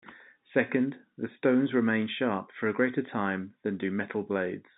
Second, the stones remain sharp for a greater time than do metal blades.